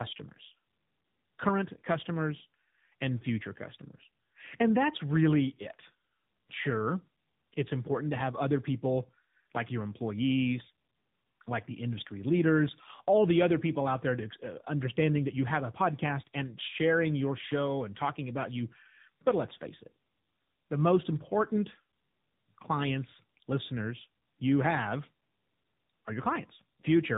customers, current customers, and future customers. And that's really it. Sure, it's important to have other people like your employees, like the industry leaders, all the other people out there to, uh, understanding that you have a podcast and sharing your show and talking about you. But let's face it, the most important clients, listeners you have are your clients, future